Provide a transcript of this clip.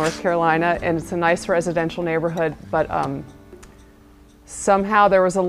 North Carolina, and it's a nice residential neighborhood, but um, somehow there was a